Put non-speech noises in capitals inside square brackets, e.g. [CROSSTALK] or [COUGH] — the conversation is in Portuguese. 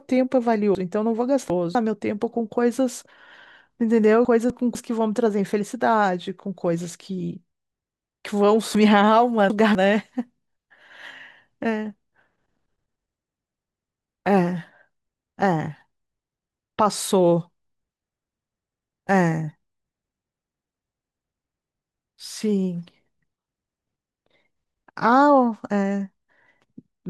tempo é valioso, então eu não vou gastar meu tempo com coisas, entendeu? Com coisas que vão me trazer infelicidade, com coisas que, que vão sugar [LAUGHS] minha alma, né? É, é, é, passou, é, sim. Ah, ó, é.